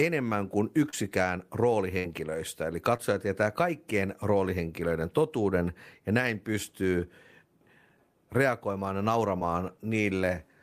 enemmän kuin yksikään roolihenkilöistä. Eli katsoja tietää kaikkien roolihenkilöiden totuuden ja näin pystyy reagoimaan ja nauramaan niille